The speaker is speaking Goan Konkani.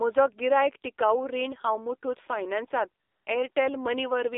म्हजो गिरायक टिकाऊ रीण हांव मुठूत फायनान्स त एअरटेल मनी वरवीं